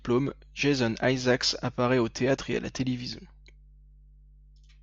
diplôme, Jason Isaacs apparaît au théâtre et à la télévision.